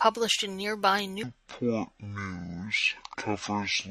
published in nearby Newport News, covers